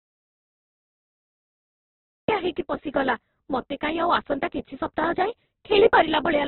ପଡ଼ିଗଲା ହେଇକି ପଶିଗଲା । ମତେ କାଇଁ ଆଉ ଆସନ୍ତା କିଛି ସପ୍ତାହ ଯାଏଁ ଖେଳିପାରିଲା ଭଳିଆ